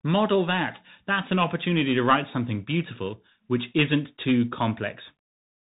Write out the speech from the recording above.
Model that. That's an opportunity to write something beautiful, which isn't too complex.